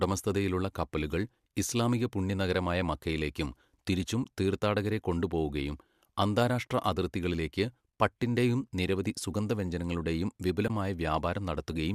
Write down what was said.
ഉടമസ്ഥതയിലുള്ള കപ്പലുകൾ ഇസ്ലാമിക പുണ്യനഗരമായ മക്കയിലേക്കും തിരിച്ചും തീർഥാടകരെ കൊണ്ടുപോകുകയും അന്താരാഷ്ട്ര അതിർത്തികളിലേക്ക് പട്ടിന്റെയും നിരവധി സുഗന്ധവ്യഞ്ജനങ്ങളുടെയും വിപുലമായ വ്യാപാരം നടത്തുകയും